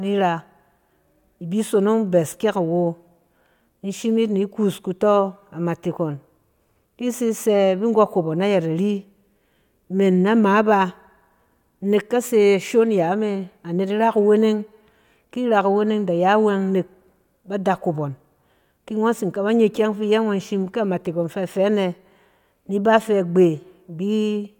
ni ra, i bi sonong bes ke awo, in shim yit ni kuus kutɔ amatek ngɔn. Ki i tsi sɛ bi nggɔ kop ngɔn ayɛt ari, men nama bá nɛk i se ashon yame, anet ra kuweneng. ki ra kuweneng da ya wɛng nɛk badakop ngɔn. Ki ngɔn tsi ka ba nye ikyɛng fi iyɛ ngɔn shim ke amatek ngɔn tsin fɛ nɛ? Ni ba fɛ gbee, i bi